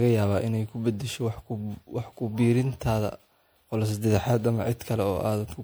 yaabaa inay ku beddesho wax ku biirintaada qolo saddexaad ama cid kale oo aad ku